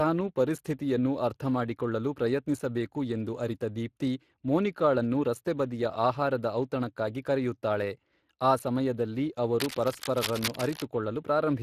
ತಾನು ಪರಿಸ್ಥಿತಿಯನ್ನು ಅರ್ಥಮಾಡಿಕೊಳ್ಳಲು ಪ್ರಯತ್ನಿಸಬೇಕು ಎಂದು ಅರಿತ ದೀಪ್ತಿ, ಮೋನಿಕಾಳನ್ನು ರಸ್ತೆಬದಿಯ ಆಹಾರದ ಔತಣಕ್ಕಾಗಿ ಕರೆಯುತ್ತಾಳೆ, ಆ ಸಮಯದಲ್ಲಿ ಅವರು ಪರಸ್ಪರರನ್ನು ಅರಿತುಕೊಳ್ಳಲು